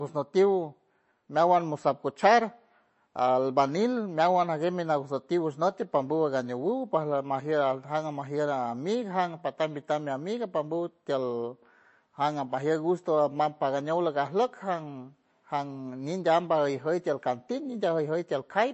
nüt tiw meawan motsapotch char albanil meawan ajgue mi nagush tiw nüt pambu ngañe ñuw pajgue majier aljan ngamajier ami jan lapata invitar mi amiga pambu tiel jan apajier gusto atma pagañow lagajlock jan- jan ñin teamba juey tiel kandil jüy jüy tiel call